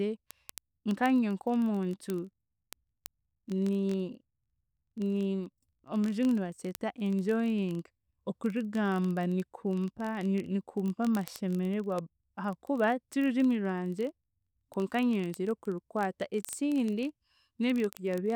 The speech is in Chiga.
nkaanye nk'omuntu ni- ni- omu Rujungu nibakyeta enjoying okurugamba nikumpa nikumpa amashemeregwa ahaakuba ti rurimi rwangye konka nyeyongiire okurukwata. Ekindi, n'ebyokurya